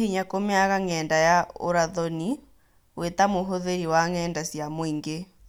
"Nĩhinya kũmĩaga Ng'enda ya ũrathoni wĩtamũhũthĩri wa ng'enda cia mũingĩ,"